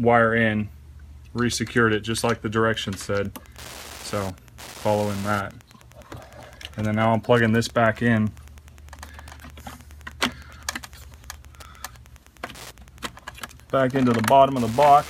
wire in, resecured it just like the directions said. So following that. And then now I'm plugging this back in. Back into the bottom of the box,